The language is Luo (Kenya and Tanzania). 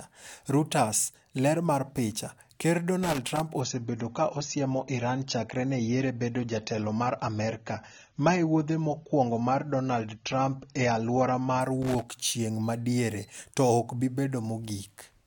Reuters .Ler mar picha, Ker Donald Trump osebedo ka osiemo Iran chakre ne yiere bedo jatelo mar Amerka. Ma e wuodhe mokwongo mar Donald Trumpe e aluora mar wuok chieng' madiere to ok obibedo mogik.